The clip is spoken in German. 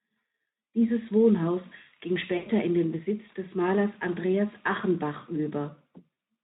Dieses Wohnhaus ging später in den Besitz des Malers Andreas Achenbach über.